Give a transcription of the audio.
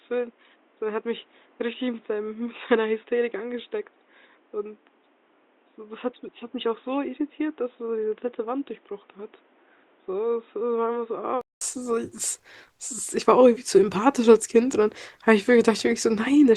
Willen. So, er hat mich richtig mit seinem, mit seiner Hysterik angesteckt. Und So, Das hat, das hat mich auch so irritiert, dass er so diese dritte Wand durchbrochen hat. So, es war immer so, ah, was, so, das, das, ist- ich war auch irgendwie zu empathisch als Kind und dann habe ich wirklich gedacht, wirklich so, nein, der